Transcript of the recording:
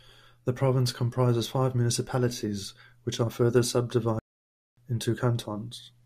The province comprises five municipalities which are further subdivided into cantons.